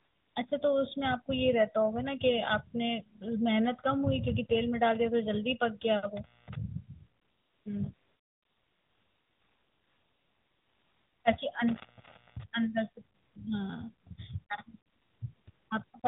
अच्छा तो उसमें आपको ये रहता होगा ना कि आपने मेहनत कम हुई क्योंकि तेल में डाल दिया तो जल्दी पक गया वो हम्म ताकि अंदर पक- अंदर से पक- हाँ आप- आपको